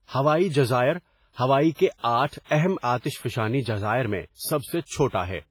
ہوائی جزائر ہوائی کے آٹھ اہم آتشفشانی جزائر میں سب سے چھوٹا ہے.